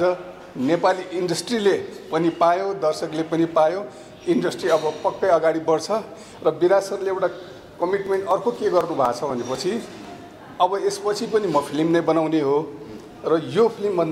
नेपाली इन्डस्ट्रीले पनि पायो दर्शकले पनि पायो इन्डस्ट्री अब पक्कै अगाडि बढ्छ र विराज सरले एउटा कमिटमेन्ट अर्को के गर्नु भएको छ भनेपछि अब यसपछि पनि म फिल्म नै बनाउने हो र यो फिल्मभन्दा